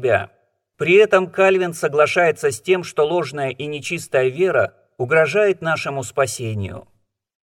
себя». При этом Кальвин соглашается с тем, что ложная и нечистая вера угрожает нашему спасению.